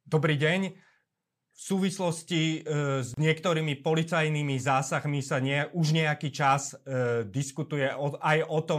Dobrý deň. V súvislosti e, s niektorými policajnými zásahmi sa nie, už nejaký čas e, diskutuje o, aj o tom,